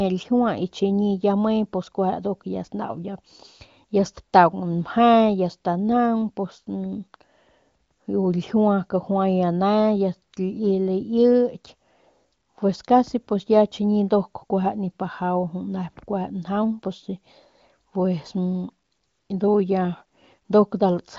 ljiua y chiñi ya me pues kueje nau ya stataung mje ya stanaug pus ru ljiua kajuay net ya laiyki pues casi ya chiñi nduk kueje nip bajau nep kueje njaung pus pues nduk nda latsjap